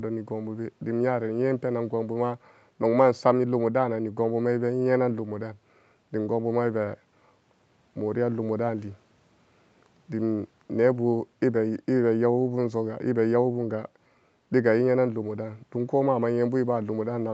doni goon bube dim nyare nyeen goon buma nmasam lumodaani goon buma i nyenan lumo daan dim goonbuma ibe morin lumo daan liin dim nebu ibe yewi bun soga i be yewibun ga diga inye be nan lummo daan dim ko ma pat nye bu iba lummo daan